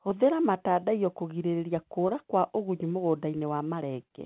Hũthĩra matandaiyo kũgirĩrĩria kũra kwa ũgunyu mũgũndainĩ wa marenge.